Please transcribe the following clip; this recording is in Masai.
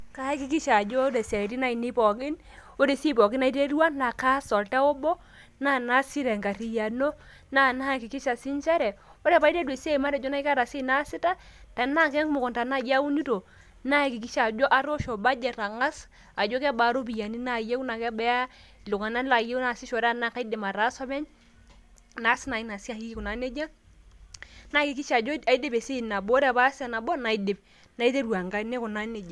kayakikisha ajo ore isaitin aainei pookin, ore esiai pookin naiterua, naa kaas toltau obo, naa naas sii tenkariyiano, naa nayakikisha sii nchere ore pee aiteru esiai matejo naaji kaata, esiai naasita, tenaa kemukunta naaji aunito, nayakiksha ajo atoosho, budge ang'as, ajo kebaa iropiyiani, kebaa iltung'ana laasishore enaa kaidim ataasa openy, naas naaji ina siai ai aikunaa nejia, nayakikisha ataasa esiai nabo naidip, ore peee aidip naiteru enake, naikunaa nejia.